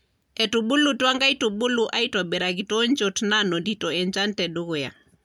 Etubulutua nkaitubulu aitobiraki too nchot naanotito enchan te dukuya.